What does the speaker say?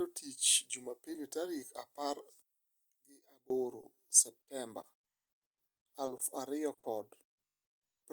tich Jumapil tarik apargi aboro septemba aluf ariyo kod